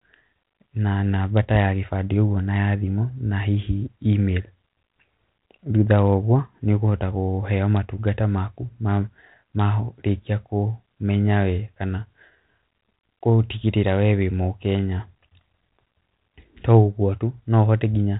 na namba ta ya gĩbandĩ ũguo na ya thimũ na hihi email. Thutha wa ũguo nĩ ũkũhota kũheo matungata maku marĩkia kũmenya we kana gũtigĩrĩra we wĩ mũkenya. To ũguo tu, no ũhote nginya